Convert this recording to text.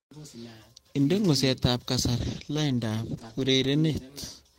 Indene ngusetab kasari laindab urerenet